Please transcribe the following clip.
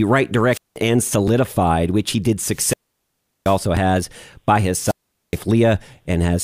right direction and solidified, which he did also has by his Leah and has